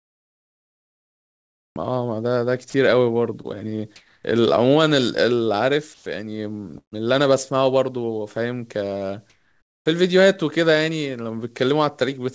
ما آه، ما ده ده كتير قوي برضو يعني ال- عموما ال- العارف يعني من اللي انا بسمعه برضو فاهم ك في الفيديوهات وكده يعني لما بيتكلموا على التاريخ بتاع